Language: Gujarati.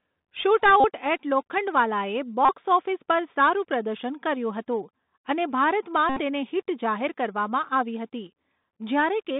શૂટઆઉટ એટ લોખંડવાલાએ બોક્સ ઓફિસ પર સારું પ્રદર્શન કર્યું હતું અને ભારતમાં તેને હિટ જાહેર કરવામાં આવી હતી જ્યારે કે